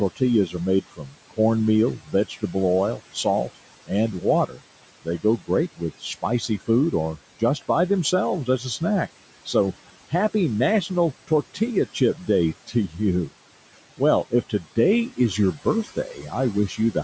tortillas are made from cornmeal, vegetable oil, salt, and water. They go great with spicy food or just by themselves as a snack. So, happy National Tortilla Chip Day to you. Well, if today is your birthday, I wish you the